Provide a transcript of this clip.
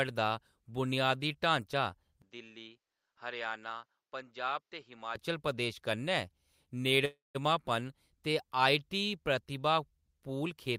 दा बुनियादी ढांचा, दिल्ली, हरियाणा, पंजाब ते हिमाचल प्रदेश कन्नै नेड़मांपन, ते आई . टी . प्रतिभा पूल